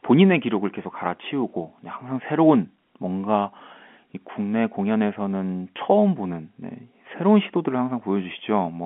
본인의 기록을 계속 갈아치우고 항상 새로운 뭔가 이 국내 공연에서는 처음 보는 네, 새로운 시도들을 항상 보여주시죠. 뭐